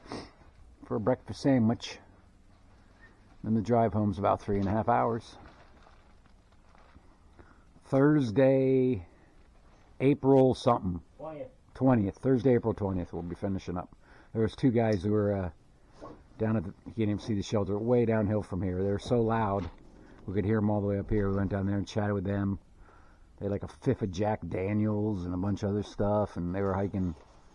for a breakfast sandwich. And the drive home's about three and a half hours. Thursday, April something. Quiet. 20th, Thursday, April 20th, we'll be finishing up. There was two guys who were uh, down at the, you can't even see the shelter, way downhill from here. They were so loud, we could hear them all the way up here. We went down there and chatted with them. They had like a fifth of Jack Daniels and a bunch of other stuff, and they were hiking